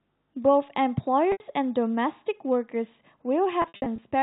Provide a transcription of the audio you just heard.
both employers and domestic workers will have